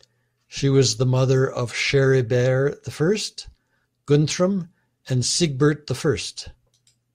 She was the mother of Charibert the First, Guntram, and Sigebert the First.